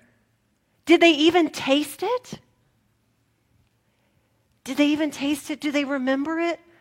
Did they even taste it? Did they even taste it? Do they remember it?